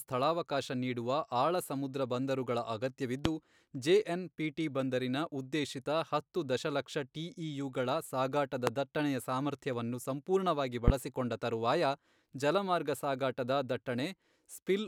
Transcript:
ಸ್ಥಳಾವಕಾಶ ನೀಡುವ ಆಳ ಸಮುದ್ರ ಬಂದರುಗಳ ಅಗತ್ಯವಿದ್ದು, ಜೆಎನ್ ಪಿಟಿ ಬಂದರಿನ ಉದ್ದೇಶಿತ ಹತ್ತು ದಶಲಕ್ಷ ಟಿಇಯುಗಳ ಸಾಗಾಟದ ದಟ್ಟಣೆಯ ಸಾಮರ್ಥ್ಯವನ್ನು ಸಂಪೂರ್ಣವಾಗಿ ಬಳಸಿಕೊಂಡ ತರುವಾಯ ಜಲ ಮಾರ್ಗ ಸಾಗಾಟದ ದಟ್ಟಣೆ ಸ್ಪಿಲ್